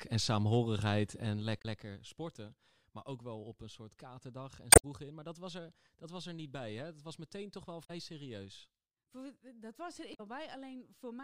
en saamhorigheid en lekker, lekker sporten. Maar ook wel op een soort katerdag en kroegen in. Maar dat was er, dat was er niet bij. Hè? Het was meteen toch wel vrij serieus dat was er wel bij, alleen voor